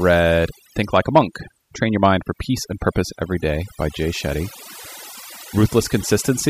read Think Like a Monk: Train Your Mind for Peace and Purpose Every Day by Jay Shetty. Ruthless Consistency: